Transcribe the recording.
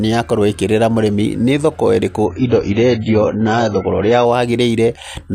nĩyakorwo ĩkĩĩrĩra mũrĩmi nĩ thoko ĩrĩkũ indo irendio na thogora ũrĩa wagĩrĩire